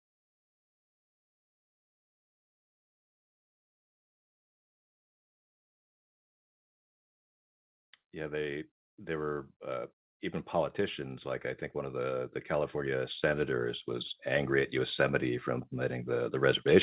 yeah they they were uh, even politicians like i think one of the the california senators was angry at yosemite for implementing the the reservation